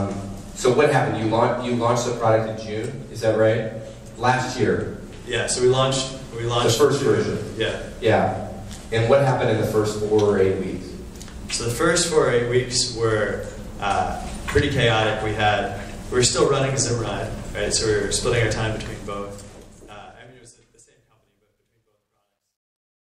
so what happened? You launched you launched the product in June. Is that right? Last year. Yeah. So we launched we launched the first version. Yeah. Yeah. And what happened in the first four or eight weeks? So the first four or eight weeks were uh, pretty chaotic. We had we were still running Zimride, right? So we were splitting our time between both. Uh, I mean, it was the same company, but between both products internally.